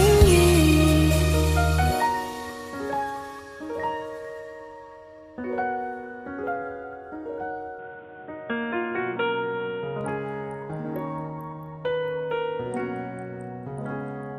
影。